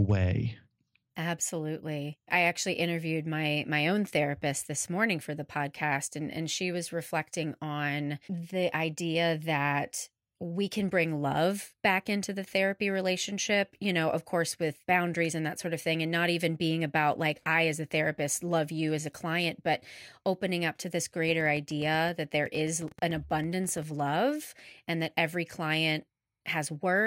way. Absolutely. I actually interviewed my my own therapist this morning for the podcast and and she was reflecting on the idea that we can bring love back into the therapy relationship, you know, of course, with boundaries and that sort of thing, and not even being about like, I as a therapist love you as a client, but opening up to this greater idea that there is an abundance of love and that every client has worth